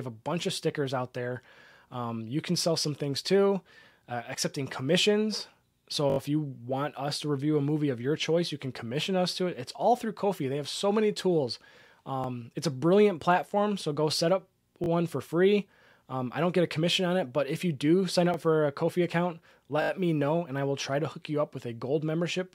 have a bunch of stickers out there. Um, you can sell some things too. Uh, accepting commissions. So if you want us to review a movie of your choice, you can commission us to it. It's all through Ko-fi. They have so many tools. Um, it's a brilliant platform. So go set up one for free. Um, I don't get a commission on it, but if you do sign up for a Ko-fi account, let me know and I will try to hook you up with a gold membership.